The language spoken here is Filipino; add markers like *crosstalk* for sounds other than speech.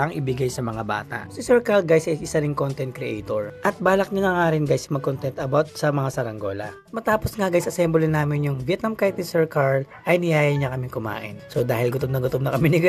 ibigay sa mga bata. Si Sir Carl guys ay isa ring content creator at balak niya na nga rin guys mag-content about sa mga saranggola. Matapos nga guys assemble namin yung Vietnam kay ni Sir Carl ay niyaya niya kami kumain. So dahil gutom na gutom na kami *laughs* ni